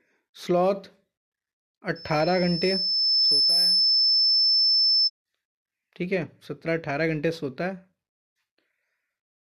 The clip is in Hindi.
स्लॉथ अट्ठारह घंटे सोता है ठीक है सत्रह अट्ठारह घंटे सोता है